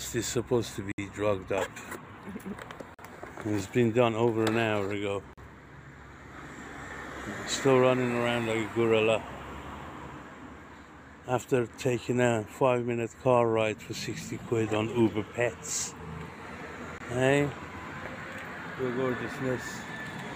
is supposed to be drugged up. it's been done over an hour ago. Still running around like a gorilla. After taking a five minute car ride for 60 quid on Uber Pets. Hey? Your gorgeousness.